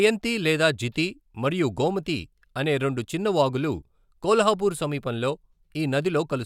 జయంతి లేదా జితి మరియు గోమతి అనే రెండు చిన్న వాగులు కొల్హాపూర్ సమీపంలో ఈ నదిలో